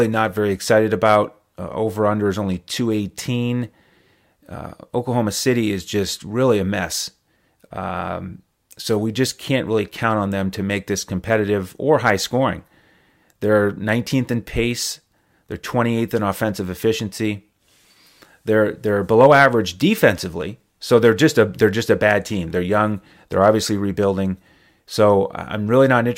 not very excited about. Uh, over under is only 218 uh, Oklahoma City is just really a mess. Um, so we just can't really count on them to make this competitive or high scoring. They're 19th in pace, they're 28th in offensive efficiency. They're they're below average defensively, so they're just a they're just a bad team. They're young, they're obviously rebuilding. So I'm really not